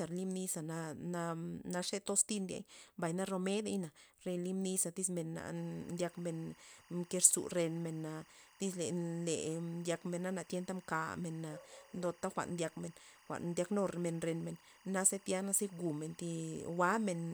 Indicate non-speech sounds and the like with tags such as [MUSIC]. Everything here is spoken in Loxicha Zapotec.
lim niza na- naxe toxtir ndiey mbay na romedey na, re lim nizey tyz ley na ndyakmen nkezu renmen tyz le- le ndyaken na tienta mbalk mena [NOISE] ndota jwa'n ndyakmen jwa'n ndyak nu ren men naze tya naze jwu'men thi jwa'men-